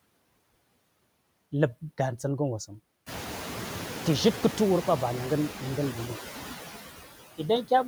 ɓa nə ngən mɓu niŋ idan kya